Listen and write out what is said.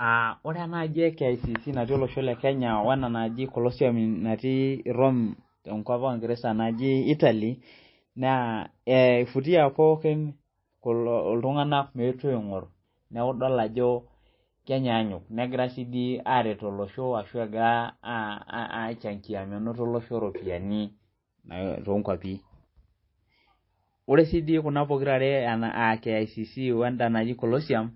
ore enaaji naji kicc tolosho le Kenya wena naji torosium tolosho le rome enkop ongirisa najibitalia na ifutia ltunganak meetu adol na idol ajo egira aret olosho egira aichangia minoto olosho ropiyani ore si kicc wenda naji kolosium